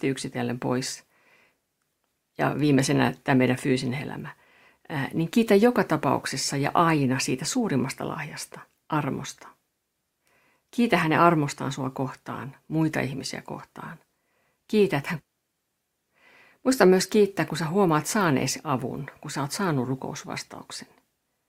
yksitellen pois, ja viimeisenä tämä meidän fyysinen elämä, niin kiitä joka tapauksessa ja aina siitä suurimmasta lahjasta, armosta. Kiitä hänen armostaan sua kohtaan, muita ihmisiä kohtaan. Kiitä, että hän Muista myös kiittää, kun sä huomaat saaneesi avun, kun sä oot saanut rukousvastauksen.